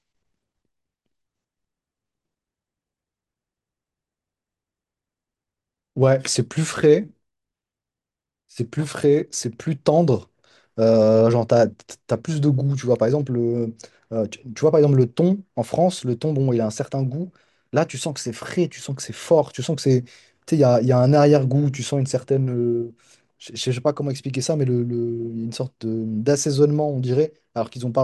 Ouais, c'est plus frais, c'est plus frais, c'est plus tendre. Euh, genre, t'as, t'as plus de goût, tu vois. Par exemple, le, euh, tu, tu vois, par exemple, le thon, en France, le thon, bon, il a un certain goût. Là, tu sens que c'est frais, tu sens que c'est fort, tu sens que c'est... Tu sais, il y a, il y a un arrière-goût, tu sens une certaine... euh, je je sais pas comment expliquer ça, mais le, le- il y a une sorte de- d'assaisonnement, on dirait, alors qu'ils n'ont pas